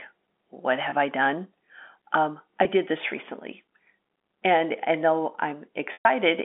what have I done? Um, I did this recently. And, and though I'm excited